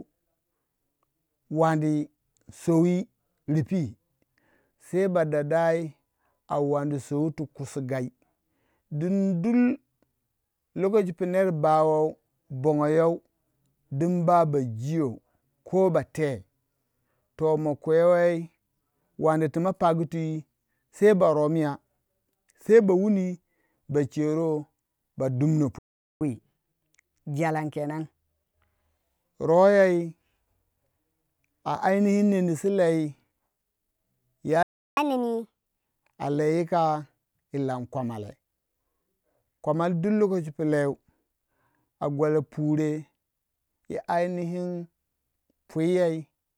wandi sowi ripi sai badadai ara wandi tum kusigi din dun lokoci pu ner ba wau bongo you din baba jiyo ko bate to makkwe wei, wandi ti a pagu twi sei ba romya, se ba wuni ba cero badumna pwi jalam kenan, ro yo a ainihi nem ni su lei ya nem wu lang kwamale kawma duk lokoci pu lei a gwala pure yi ainihin pwiyei.